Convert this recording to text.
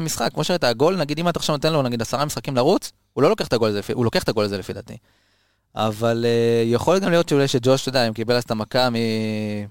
המשחק. כמו שראית, הגול, נגיד אם אתה עכשיו נותן לו נגיד עשרה משחקים לרוץ, הוא לא לוקח את הגול הזה, הוא לוקח את הגול הזה לפי דעתי. אבל uh, יכול גם להיות שאולי שג'וש, אתה יודע, אם קיבל אז את המכה ממשחק